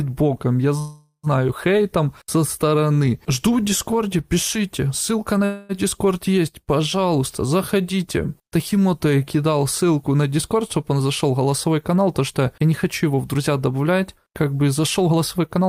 боком, я знаю, хейтом со стороны. Жду в Дискорде, пишите, ссылка на Дискорд есть, пожалуйста, заходите. Тахимото кидал ссылку на Дискорд, чтобы он зашел в голосовой канал, то что я не хочу его в друзья добавлять. Как бы зашел в голосовой канал,